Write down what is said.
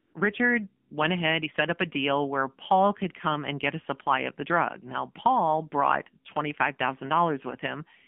Richard went ahead, he set up a deal where Paul could come and get a supply of the drug. Now, Paul brought $25,000 with him,